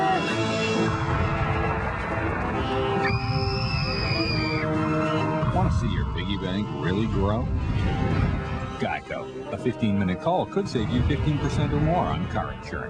to see your piggy bank really grow? Geico. A 15 minute call could save you 15% or more on car